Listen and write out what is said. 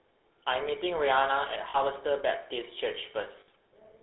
I am meeting Rihanna at Harvester Baptist Church first